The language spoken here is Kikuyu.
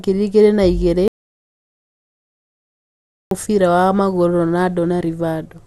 2002, mũbira wa magũrũ Ronaldo na Rivaldo.